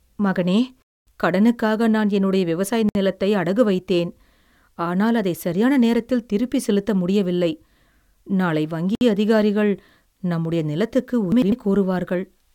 மகனே, கடனுக்காக நான் என்னுடைய விவசாய நிலத்தை அடகு வைத்தேன், ஆனால் அதை சரியான நேரத்தில் திருப்பி செலுத்த முடியவில்லை. நாளை வங்கி அதிகாரிகள் நம்முடைய நிலத்துக்கு உரிமை கோருவார்கள்.